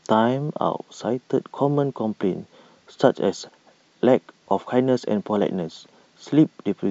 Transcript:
Time Out cited common complaints such as lack of kindness and politeness sleep